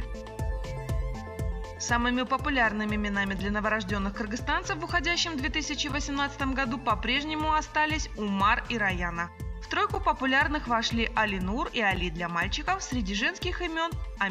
Самыми популярными именами для новорожденных кыргызстанцев в уходящем 2018 году по-прежнему остались Умар и Раяна. В тройку популярных вошли Алинур и Али для мальчиков, среди женских имен